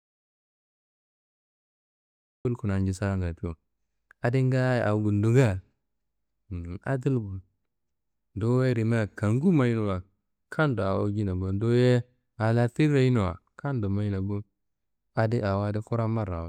kuna njisanga tiwo. Adi ngaaye awo gundonga nduwuye rimia kangu mayinuwa kando awo jina bo. Nduwuye a la ti royinuwa kando mayina bo. Adi awo adi kura marrawayit.